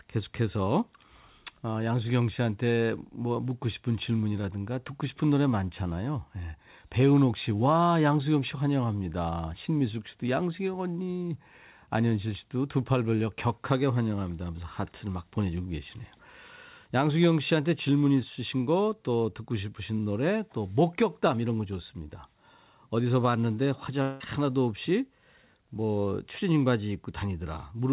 계속해서 어, 양수경 씨한테 뭐 묻고 싶은 질문이라든가 듣고 싶은 노래 많잖아요. 예. 배은옥 씨, 와, 양수경 씨 환영합니다. 신미숙 씨도 양수경 언니, 안현실 씨도 두 팔 벌려 격하게 환영합니다 하면서 하트를 막 보내주고 계시네요. 양수경 씨한테 질문 있으신 거, 또 듣고 싶으신 노래, 또 목격담 이런 거 좋습니다. 어디서 봤는데 화장 하나도 없이 뭐 추리닝 바지 입고 다니더라. 무릎이